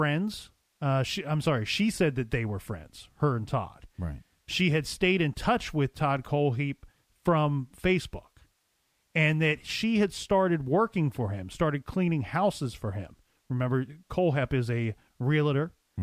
friends. Uh, she, I'm sorry, she said that they were friends, her and Todd. Right she had stayed in touch with Todd Kohlhepp from Facebook and that she had started working for him, started cleaning houses for him. Remember, Kohlhepp is a realtor.